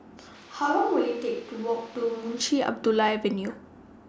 How Long Will IT Take to Walk to Munshi Abdullah Avenue